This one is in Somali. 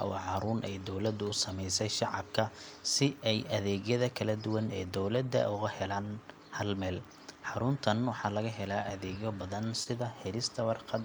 waa xarun ay dowladdu u sameysay shacabka si ay adeegyada kala duwan ee dowladda uga helaan hal meel. Xaruntan waxaa laga helaa adeegyo badan sida helista warqadda